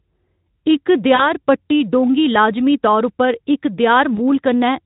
इक देआर पट्टी डोंगी लाजमी तौर उप्पर इक देआर मूल कन्नै